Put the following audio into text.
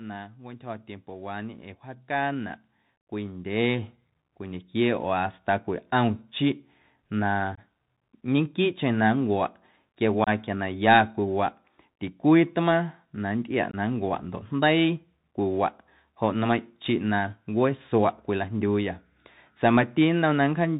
na nncweꞌntyjo̱ tiempowaañe ee wjaacaanaꞌ cwii ndyee cwii ñequiee oo hasta cwii ꞌom chiꞌ na ñenquiiꞌcheⁿ na nncuaꞌ quiawaa quia na ya cwiwaꞌ ticwii tmaaⁿ na nntꞌiaꞌ na nncuaꞌ ndoꞌ jndeii cwiwaꞌ joꞌ nmeiⁿꞌ chiꞌ na ncueesuaꞌ cwilajndyuuyâ sa̱a̱ mati nnom na nncjaandyue